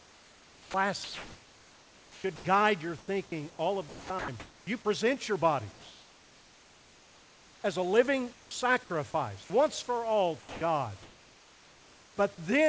Classic. It should guide your thinking all of the time. You present your bodies as a living sacrifice, once for all God. But then